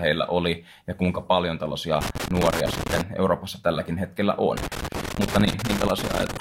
heillä oli ja kuinka paljon tällaisia nuoria sitten Euroopassa tälläkin hetkellä on. Mutta niin, minkälaisia ajatuksia